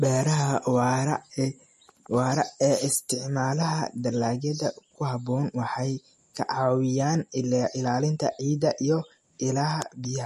Beeraha waara ee isticmaala dalagyada ku haboon waxay ka caawiyaan ilaalinta ciidda iyo ilaha biyaha.